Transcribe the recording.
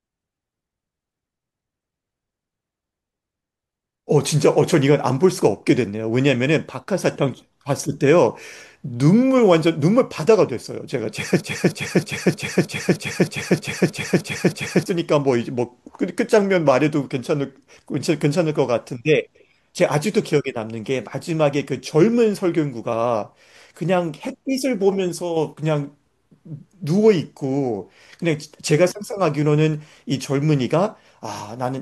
어, 진짜, 어, 전 이건 안 볼 수가 없게 됐네요. 왜냐면은 박하사탕 봤을 때요. 눈물 완전, 눈물 바다가 됐어요. 제가, 제, 제 봤으니까 뭐, 이제 뭐, 끝, 끝장면 말해도 괜찮을, 괜찮, 괜찮을 것 같은데, 제 아직도 기억에 남는 게 마지막에 그 젊은 설경구가 그냥 햇빛을 보면서 그냥 누워 있고 근데 제가 상상하기로는 이 젊은이가 아 나는